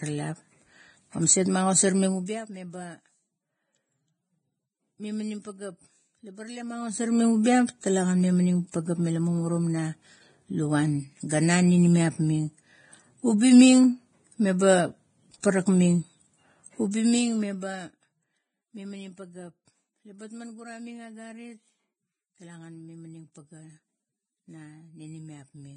lap. Maset magosor ming ubiap meba mima nin pageap. Laba rale magosar meng pageap tagan mimanim pageap mire mumurum na luvuan gara ninimiap ming. Ubi ming meba parakmeng, ubi ming memba mimanim pageap, la bat man guraming agarit talagan mimaning pagea na ninimiap ming